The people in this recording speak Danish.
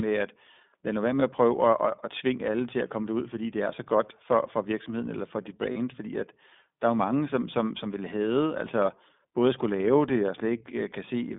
med at lade nu være med at prøve at, at, at tvinge alle til at komme ud, fordi det er så godt for, for virksomheden eller for dit brand, fordi at der er jo mange, som, som, som vil have, altså både skulle lave det, og slet ikke øh, kan se,